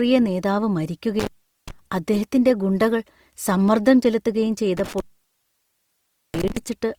നേതാവ് മരിക്കുകയും അദ്ദേഹത്തിന്‍റെ ഗുണ്ടകൾ സമ്മർദ്ദം ചെലുത്തുകയും ചെയ്തപ്പോൾ പേടിച്ചിട്ട്